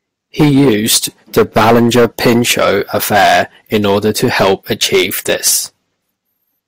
He used the Ballinger-Pinchot affair in order to help achieve this.